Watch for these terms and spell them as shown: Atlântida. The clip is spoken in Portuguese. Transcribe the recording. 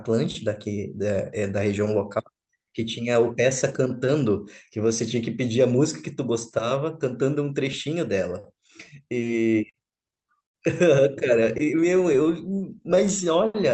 Atlântida, que, da, é, da região local, que tinha o peça cantando, que você tinha que pedir a música que tu gostava, cantando um trechinho dela. Ah, Cara, e, meu, eu, mas olha,